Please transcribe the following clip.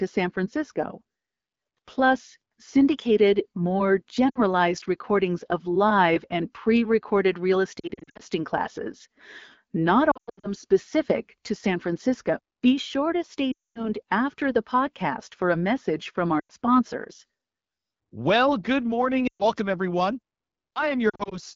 to San Francisco. Plus, syndicated, more generalized recordings of live and pre recorded real estate investing classes, not all of them specific to San Francisco. Be sure to stay after the podcast for a message from our sponsors. Well, good morning welcome, everyone. I am your host,